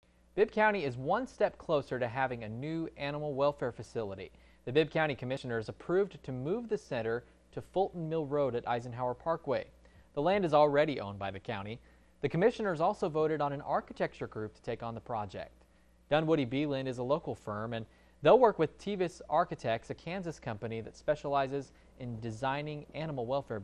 Bibb County is one step closer to having a new animal welfare facility. The Bibb County Commissioners approved to move the center to Fulton Mill Road at Eisenhower Parkway. The land is already owned by the county. The Commissioners also voted on an architecture group to take on the project. Dunwoody Beeland is a local firm, and they'll work with Tevis Architects, a Kansas company that specializes in designing animal welfare